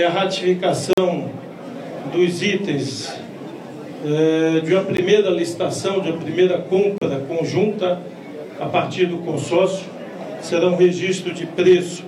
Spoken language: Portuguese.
a ratificação dos itens eh, de uma primeira licitação, de uma primeira compra conjunta a partir do consórcio, será um registro de preço